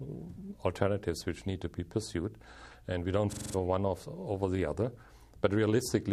alternatives which need to be pursued, and we don't favor one of, over the other. But realistically